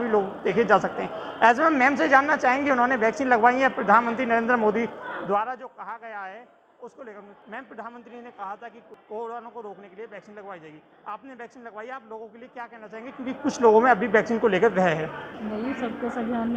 लोग देखे जा सकते हैं एज मैम मैम से जानना चाहेंगे उन्होंने वैक्सीन लगवाई है प्रधानमंत्री नरेंद्र मोदी द्वारा जो कहा गया है उसको लेकर मैम प्रधानमंत्री ने कहा था कि कोरोना को रोकने के लिए वैक्सीन लगवाई जाएगी आपने वैक्सीन लगवाई आप लोगों के लिए क्या कहना चाहेंगे क्योंकि कुछ लोगों में अभी वैक्सीन को लेकर भय है नहीं सबको सभी अभियान में